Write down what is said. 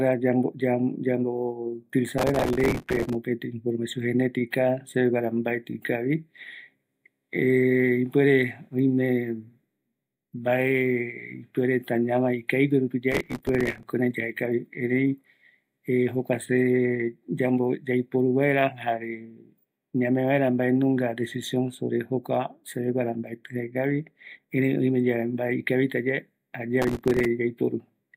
vaera kua oyeapo vaera mborokuaiguaju, kuako mopetï mba, kuñareta guinoï jare mbaetita oyekuauka ambuaevaretape, mbatɨko ikavi tei, erëï oimeko aipo oyeapoma yaikuambaereve